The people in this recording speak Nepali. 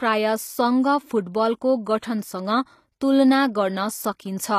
प्रायः सङ्घ फुटबलको गठनसँग तुलना गर्न सकिन्छ।